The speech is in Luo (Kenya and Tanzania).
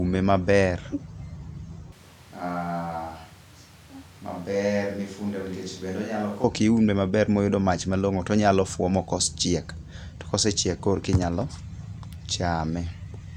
ume maber. Maber mifunde nikech bende kok iume maber moyudo mach malong'o, tonyalo fuwo mokos chiek. To kosechiek korki nyalo chame.